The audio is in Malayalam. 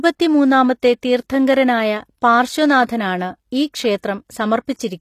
ഇരുപത്തിമൂന്നാമത്തെ തീർത്ഥങ്കരനായ പാർശ്വനാഥനാണ് ഈ ക്ഷേത്രം സമർപ്പിച്ചിരിക്കുന്നത്.